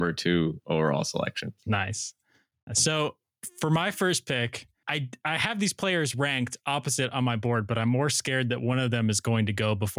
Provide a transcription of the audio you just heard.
two overall selection. Nice. So for my first pick, I I have these players ranked opposite on my board, but I'm more scared that one of them is going to go before